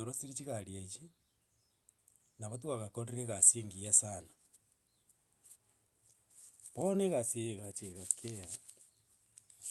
nakanyarosire chigari echi, nabo twagakorire egasi engiya sana, bono egasi eye egacha egakea